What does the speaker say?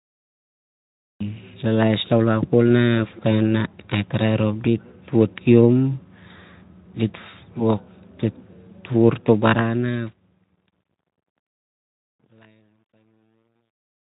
lales laulau khol na ep tarai rop dit wot khiom me't wuvur toh baran na kai mungmung onep